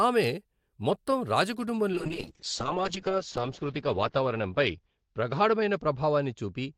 ఆమె మొత్తం రాజ కుటుంబంలోని సామాజిక సాంస్కృతిక వాతావరణంపై ప్రగాఢమైన ప్రభావాన్ని చూపి,